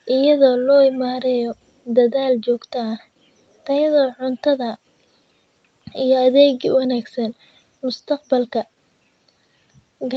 iyadoo loo marayo dadaalka iyadoo cuntada iyo adeega wanaagsan mustaqbalka.